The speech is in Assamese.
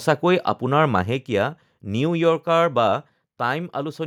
সঁচাকৈয়ে আপোনাৰ মাহেকীয়া নিউ য়ৰ্কাৰ বা টাইম আলোচনী